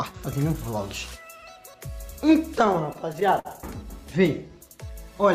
quarto fazendo vlogs. Então, rapaziada, Vê. Olha,